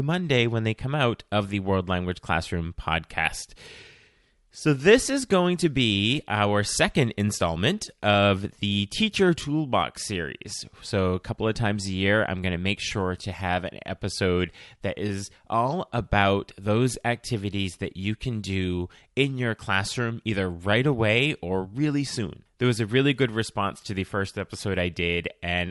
Monday when they come out of the World Language Classroom podcast. So, this is going to be our second installment of the Teacher Toolbox series. So, a couple of times a year, I'm going to make sure to have an episode that is all about those activities that you can do in your classroom either right away or really soon. There was a really good response to the first episode I did, and